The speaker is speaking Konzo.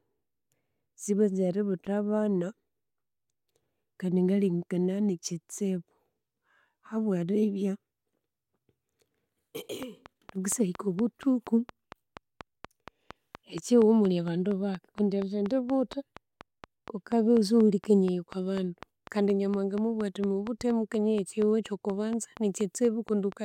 sibanzire eributha abaana kandi ngalengekenaya nikitsibu habweribya hakisahika obuthuku ekihugho imuli baandu bake nkundi twamatendi butha ghukabya esighuli kanyaya okwabandu kandi Nyamuhanga mwabugha ati mubuute mukanyaye ekihughu ekyokubanza nikitsibu kundi ghukabya